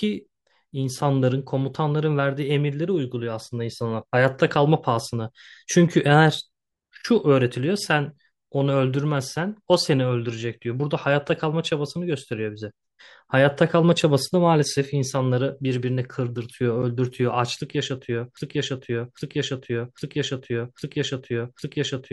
insanların, komutanların verdiği emirleri uyguluyor aslında insanlar. Hayatta kalma pahasına. Çünkü eğer şu öğretiliyor, sen onu öldürmezsen o seni öldürecek diyor. Burada hayatta kalma çabasını gösteriyor bize. Hayatta kalma çabası da maalesef insanları birbirine kırdırtıyor, öldürtüyor, açlık yaşatıyor,